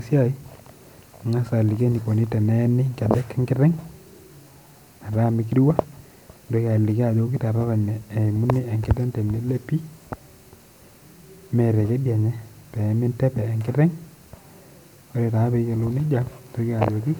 enasiai ningasa aliki eniko teneas enasia metaa mikirua ashu enkiteng tenelepi pemintepe enkiteng ore peyiolou ina neyiolou ajo